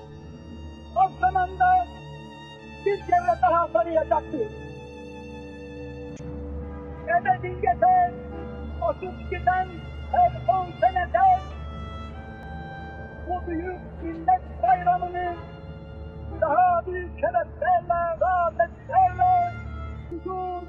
o zamanda bir devre daha tanıyacaktır. Ebedi geçen 32'den her 10 senede bir şereflerle, zahmetlerle, huzur